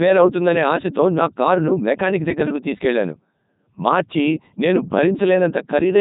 repair అవుతుందనే ఆశతో నా కారును మెకానిక్ దగ్గరకు తీసుకెళ్ళాను, మార్చి నేను భరించలేనంత ఖరీదైన